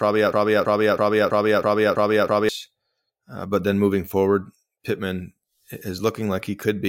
probably years, uh, but then moving forward, Pittman is looking like he could be